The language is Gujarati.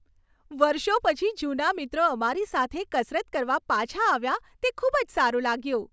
વર્ષો પછી જૂના મિત્રો અમારી સાથે કસરત કરવા પાછા આવ્યા તે ખૂબ જ સારું લાગ્યું.